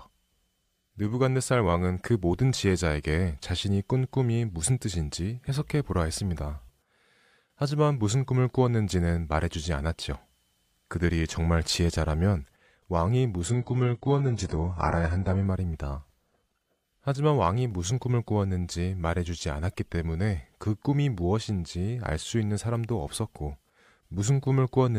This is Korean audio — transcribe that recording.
느부갓네살 왕은 그 모든 지혜자에게 자신이 꾼 꿈이 무슨 뜻인지 해석해 보라 했습니다. 하지만 무슨 꿈을 꾸었는지는 말해주지 않았지요. 그들이 정말 지혜자라면 왕이 무슨 꿈을 꾸었는지도 알아야 한다면 말입니다. 하지만 왕이 무슨 꿈을 꾸었는지 말해주지 않았기 때문에 그 꿈이 무엇인지 알 수 있는 사람도 없었고 무슨 꿈을